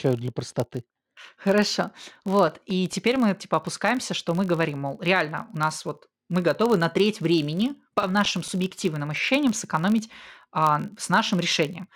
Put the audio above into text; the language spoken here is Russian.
для простоты. Хорошо. Вот. И теперь мы типа опускаемся, что мы говорим, мол, реально у нас вот мы готовы на треть времени по нашим субъективным ощущениям сэкономить а, с нашим решением.